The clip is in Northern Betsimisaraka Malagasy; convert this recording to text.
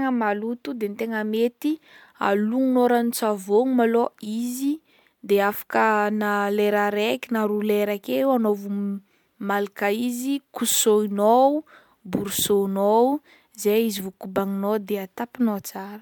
maloto de ny tegna mety alognonao ranon-tsavôgno malôha izy de afaka na lera araiky na roa lera ake anao vao malaka izy, kosohinao, borosônao zay izy vao kobagninao de atapinao tsara.